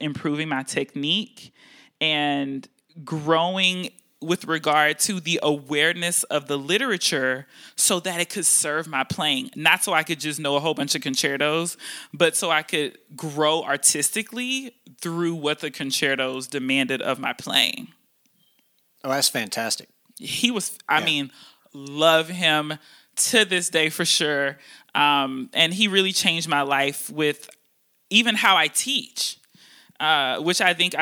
improving my technique and growing with regard to the awareness of the literature so that it could serve my playing. Not so I could just know a whole bunch of concertos, but so I could grow artistically through what the concertos demanded of my playing. Oh, that's fantastic. He was, I yeah. mean, love him to this day for sure. Um, and he really changed my life with even how I teach. Uh, which I think I'm